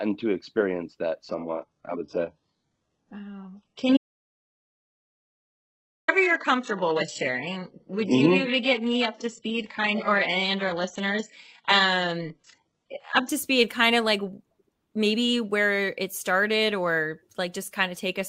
to experience that somewhat i would say wow can whatever you're comfortable with sharing would you mm-hmm. be able to get me up to speed kind or and our listeners um up to speed kind of like maybe where it started or like just kind of take us